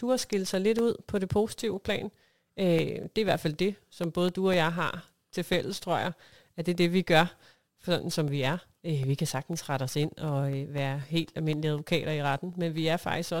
turde skille sig lidt ud på det positive plan, øh, det er i hvert fald det, som både du og jeg har til fælles, tror jeg, at det er det, vi gør, sådan som vi er. Øh, vi kan sagtens rette os ind og øh, være helt almindelige advokater i retten, men vi er faktisk også